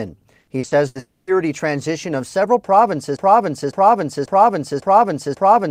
He says the security transition of several provinces